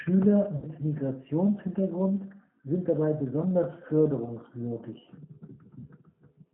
Schüler mit Migrationshintergrund sind dabei besonders förderungswürdig.